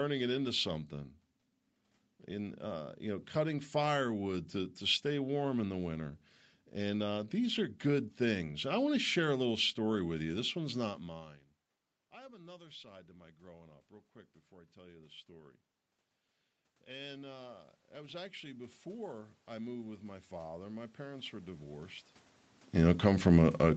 turning it into something in uh, you know cutting firewood to, to stay warm in the winter. And uh, these are good things. I want to share a little story with you. This one's not mine. I have another side to my growing up, real quick, before I tell you the story. And uh, was actually before I moved with my father. My parents were divorced, you know, come from a, a